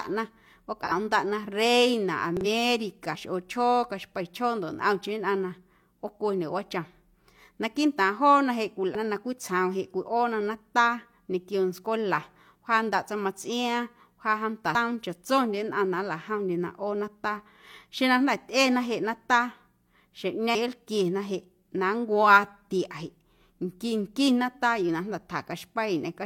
ꞌoocꞌomndaꞌna reina, américa, caxꞌoochjoo, caxpeichjoo ndoꞌ ntꞌomcheⁿ nnꞌaⁿ na ꞌoocwendye wꞌaachom naquiiꞌntaaⁿ joonaꞌ jeꞌ cwilꞌana na cwitsjoom jeꞌ cwiꞌoona nataa ñequio ntscwela wjaandaꞌ tsaⁿmatsꞌiaaⁿ, wjaa jomta soom chaꞌtsondye nnꞌaⁿ na nlajomndye na ꞌoo nataa xeⁿ na jnda̱ tyꞌena jeꞌ nataa xjeⁿꞌñeeⁿ jeꞌ nlquiena jeꞌ na nncuaa tiaꞌ jeꞌ nqui nqui nataa yuu na jnda̱ tja caxpei ñꞌeⁿ